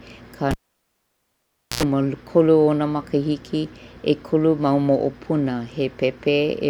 kanahākūmākolu ona makahiki. 'Ekolu mau mo'opuna, he pēpē